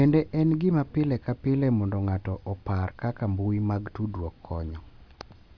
Bende en gima pile ka pile mondo ng’ato opar kaka mbui mag tudruok konyo